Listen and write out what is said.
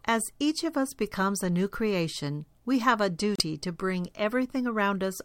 As each of us becomes a new creation, we have a duty to bring everything around us